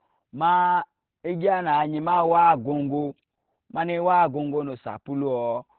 ma egya na ɛyi na ɛyi ma wak agɔngɔɔ mani wak agɔngɔɔ nu osapulu